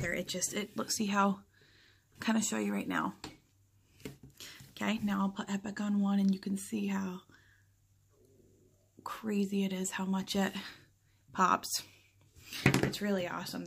It just, it, look, see how, kind of show you right now. Okay, now I'll put Epic on one and you can see how crazy it is how much it pops. It's really awesome.